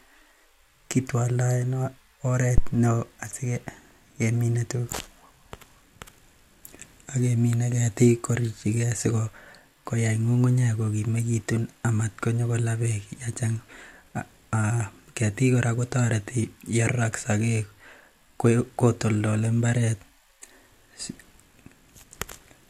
kitwoldoen oret neoo asikemine tuguk akemine ketik kurutyigee asikoyai ng'ung'unyek kokimekitun amatkonyokolaa beek yechang'a um ketik kora kotoreti yerorok sogek kotoltole mbaret.